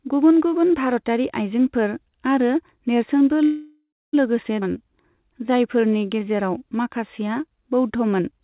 गुबुन गुबुन भारतारि आइजेंफोर आरो नेरसोनबो लोगोसे दंमोन, जायफोरनि गेजेराव माखासेआ बौद्धमोन,